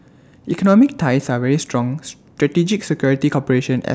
economic ties are very strong strategic security cooperation as